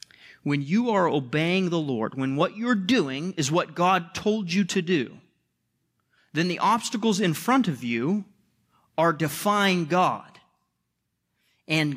when you are obeying the Lord, when what you're doing is what God told you to do, then the obstacles in front of you are defying God. And